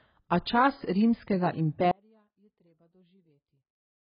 A čas rimskega imperija